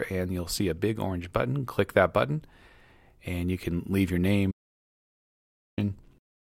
and you'll see a big orange button. Click that button, and you can leave your name, question,